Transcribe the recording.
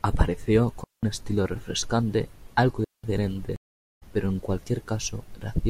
Apareció con un estilo refrescante, algo irreverente, pero en cualquier caso gracioso